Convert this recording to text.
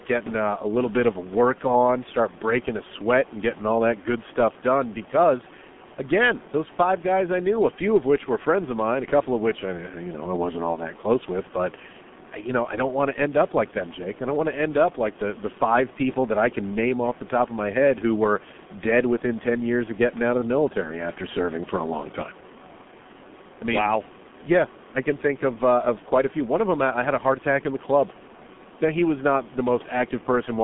getting uh, a little bit of work on, start breaking a sweat and getting all that good stuff done because. Again, those five guys I knew, a few of which were friends of mine, a couple of which I, you know, I wasn't all that close with, but I, you know, I don't want to end up like them, Jake. I don't want to end up like the the five people that I can name off the top of my head who were dead within ten years of getting out of the military after serving for a long time. Wow. I mean, wow. Yeah, I can think of uh, of quite a few. One of them, I had a heart attack in the club. Now he was not the most active person